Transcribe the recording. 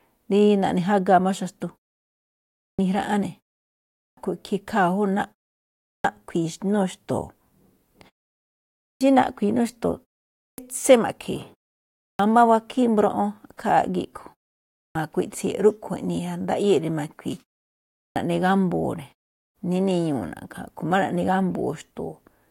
rií naꞌne jagaa máꞌ xaxtu, nijraꞌán ne̱. A̱ꞌkhue̱n i̱ꞌkhe̱e̱ ikhaa̱ jú naꞌkhui̱i̱ inúu xto̱o̱, xí naꞌkhi̱i̱ inúu xto̱o̱, tseꞌtse ma̱ꞌkhe̱e̱, mbámbá wakhíí o mbroꞌon khaa̱ꞌ gíꞌ a̱ꞌkhue̱n, ma̱kuiꞌtsii̱ rúꞌkhuie̱n iꞌnii̱ ja ndaꞌyée̱ rí mi̱khui̱i̱, pero naꞌne gámbo̱o̱ ne̱, níniñuu̱, na̱ꞌkha̱ máꞌ raꞌne gámbo̱o̱ xto̱o̱.